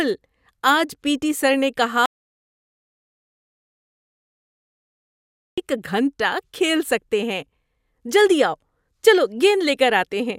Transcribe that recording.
آج P T sir نے کہا ایک گھنٹہ کھیل سکتے ہیں! جلدی آؤ، چلو گیند لے کر آتے ہیں!